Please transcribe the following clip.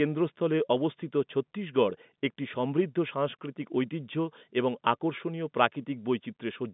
কেন্দ্রস্থলে অবস্থিত ছত্তিশগড় একটি সমৃদ্ধ সাংস্কৃতিক ঐতিহ্য এবং আকর্ষণীয় প্রাকৃতিক বৈচিত্র্যে